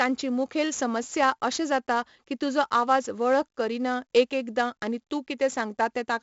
तांची मुखेल समस्या अशे जाता की तुजो आवाज वळख करिना एकएकदां आनी तूं कितें सांगता ते ताका